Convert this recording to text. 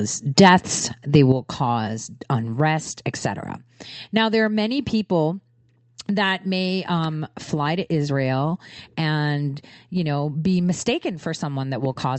deaths, they will cause unrest, etc. Now, there are many people that may um, fly to Israel and, you know, be mistaken for someone that will cause